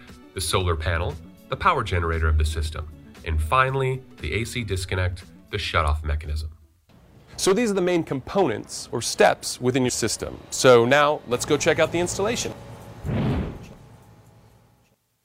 the solar panel, the power generator of the system, and finally, the AC disconnect, the shutoff mechanism. So these are the main components or steps within your system. So now let's go check out the installation.